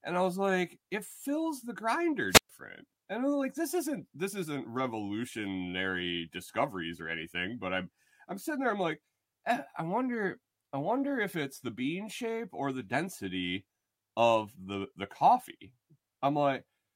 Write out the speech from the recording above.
and I was like, it fills the grinder different. And I'm like, this isn't this isn't revolutionary discoveries or anything, but I'm I'm sitting there, I'm like, eh, I wonder I wonder if it's the bean shape or the density of the the coffee. I'm like,